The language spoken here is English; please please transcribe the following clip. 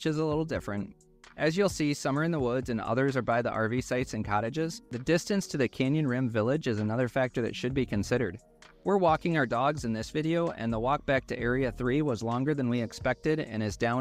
is a little different. As you'll see, some are in the woods and others are by the RV sites and cottages. The distance to the Canyon Rim Village is another factor that should be considered. We're walking our dogs in this video, and the walk back to Area 3 was longer than we expected and is down